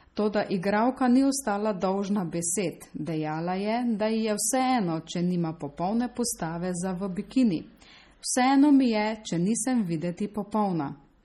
Toda igralka ni ostala dolžna besed, dejala je, da ji je vseeno, če nima popolne postave za v bikini: 'Vseeno mi je, če nisem videti popolna.